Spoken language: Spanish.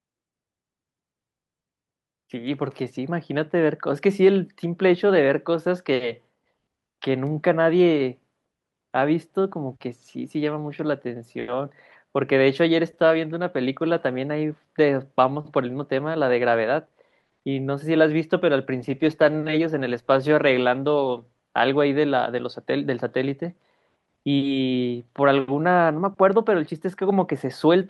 Sí, porque sí, imagínate ver cosas, es que sí, el simple hecho de ver cosas que, que nunca nadie ha visto como que sí, sí llama mucho la atención, porque de hecho ayer estaba viendo una película también ahí de, vamos por el mismo tema, la de gravedad, y no sé si la has visto, pero al principio están ellos en el espacio arreglando algo ahí de la, de los satel- del satélite, y por alguna, no me acuerdo, pero el chiste es que como que se sueltan